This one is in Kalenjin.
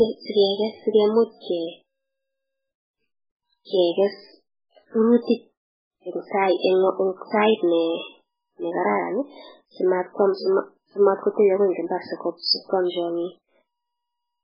sikeges. Si kemuch ke keges rurutik eng sait ne ne kararan, simat kwam, simat kotebi agoi eng imbar siko sikwam tiong'ik.